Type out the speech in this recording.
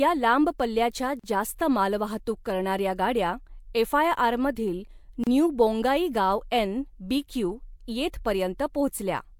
या लांब पल्ल्याच्या जास्त मालवाहतूक करणाऱ्या गाड्या एफआयआरमधील New Bongaigaon N B Q येथपर्यंत पोचल्या.